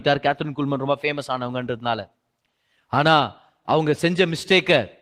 பண்ணிக்கிட்டார் Kathryn Kuhlman ரொம்ப famous ஆனவங்கன்றதுனால ஆனால் அவங்க செஞ்ச மிஸ்டேக்கை